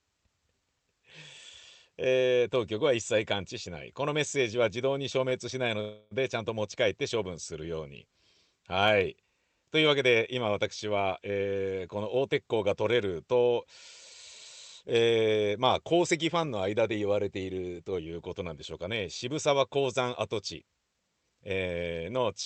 えー、当局は一切感知しないこのメッセージは自動に消滅しないのでちゃんと持ち帰って処分するようにはいというわけで今私は、えー、この大鉄鋼が取れるとえー、まあ鉱石ファンの間で言われているということなんでしょうかね渋沢鉱山跡地、えー、の